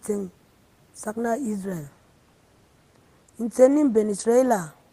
tseng sak na isreal. In tseng ni mben isirela,